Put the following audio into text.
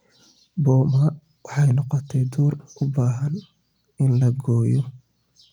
Boma waxay noqotay duur u baahan in la gooyo